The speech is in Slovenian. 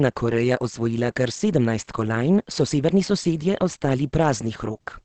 Koreja osvojila kar sedemnajst kolajn, so severni sosedje ostali praznih rok.